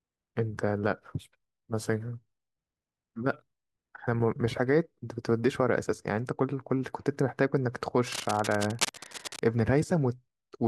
انت لا مثلا لا احنا م- مش حاجات انت بتوديش ورق اساسا يعني انت كل كل كنت انت محتاج انك تخش على ابن الهيثم وت...